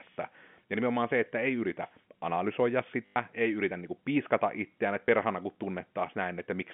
tässä. Ja nimenomaan se, että ei yritä analysoida sitä, ei yritä niinku piiskata itseään, että perhana kun tunnet taas näin, että miksi